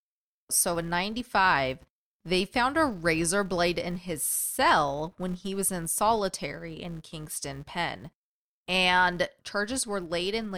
So in 95, they found a razor blade in his cell when he was in solitary in Kingston Pen. And charges were laid and